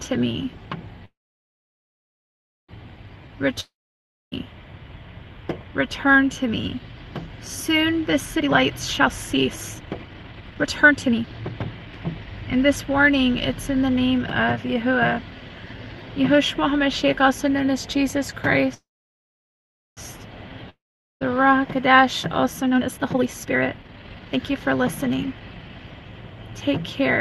to me. Return me. Return to me. Soon the city lights shall cease. Return to me. And this warning, it's in the name of Yahuwah. Yehoshua HaMashiach, also known as Jesus Christ, Ruach Kadesh, also known as the Holy Spirit. Thank you for listening. Take care.